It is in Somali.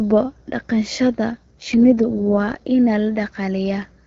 dhaqashada shinnidu waa il dhaqaale